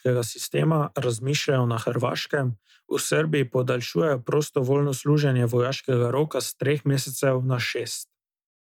sistema razmišljajo na Hrvaškem, v Srbiji podaljšujejo prostovoljno služenje vojaškega roka s treh mesecev na šest.